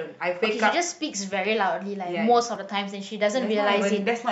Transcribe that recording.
okay she just speaks very loudly like most of the times and she doesn't realise it